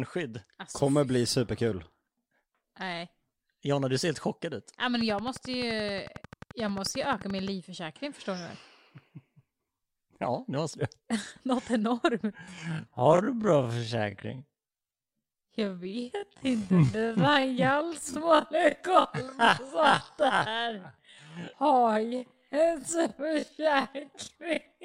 björnskydd. Alltså, Kommer bli superkul. Nej. Jonna, du ser helt chockad ut. Ja, men jag måste ju... Jag måste ju öka min livförsäkring, förstår ni väl? ja, nu måste du. Något enormt. Har du bra försäkring? Jag vet inte, det är Jall som håller koll på sånt här. Har jag ens en försäkring?